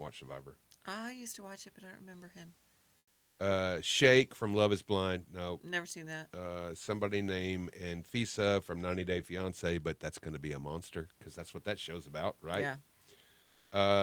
watch Survivor. I used to watch it, but I don't remember him. Uh, Shake from Love Is Blind. No, never seen that. Uh, somebody named Anfisa from 90 Day Fiance, but that's going to be a monster because that's what that show's about, right? Yeah. Uh,